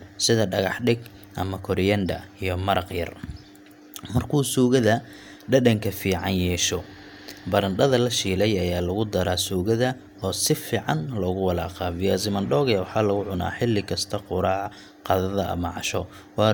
sida dhagax-dheg ama koriander, iyo maraq yar. Markuu suugada dhadhanka fiican yeesho, barandhada la shiilay ayaa lagu daraa suugada oo si fiican loogu walaaqaa. Viazi madonge waxaa lagu cunaa xilli kasta quraac, qadada ama casho waana